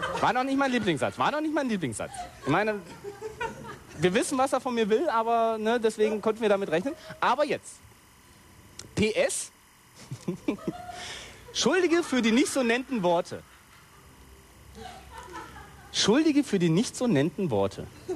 War noch nicht mein Lieblingssatz. War noch nicht mein Lieblingssatz. Ich meine, wir wissen, was er von mir will, aber ne, deswegen konnten wir damit rechnen. Aber jetzt. PS. Schuldige für die nicht so nennten Worte. Schuldige für die nicht so nennten Worte.